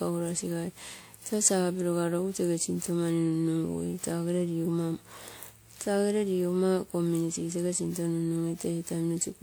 rogaro esu tee sinto mani nunnungui tagere rigomma tagere risomma community tee sinto nunnungui tee itamino sikuru